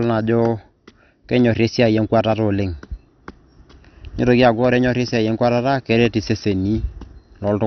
naa ajo, kenyori esiai enkwatata oleng. neitoki aaku ore enyorri esiai enkwatata, kenyor iseseni